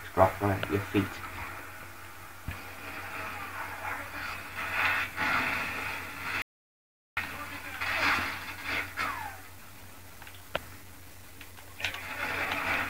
sex, your feet.